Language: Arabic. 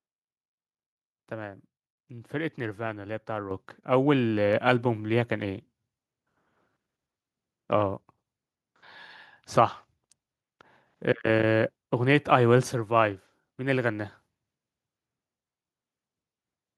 تمام فرقه نيرفانا اللي هي بتاع الروك اول آه، البوم ليها كان ايه اه صح آه، أغنية I will survive مين اللي غناها؟